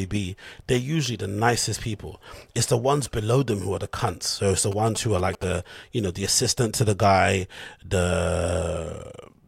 be, they're usually the nicest people. It's the ones below them who are the cunts. So it's the ones who are like the, you know, the assistant to the guy, the